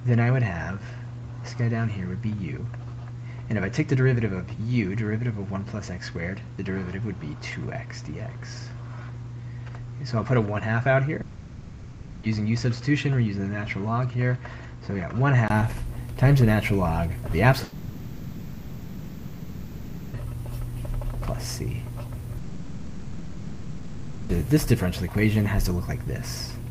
then I would have, this guy down here would be u. And if I take the derivative of u, derivative of 1 plus x squared, the derivative would be 2x dx. So I'll put a 1 half out here. using u substitution, we're using the natural log here. So we got 1 half times the natural log of the absolute plus c. this differential equation has to look like this.